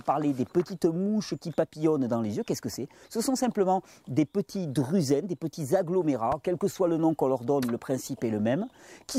parler des petites mouches qui papillonnent dans les yeux, qu'est-ce que c'est Ce sont simplement des petits drusens, des petits agglomérats, quel que soit le nom qu'on leur donne, le principe est le même, qui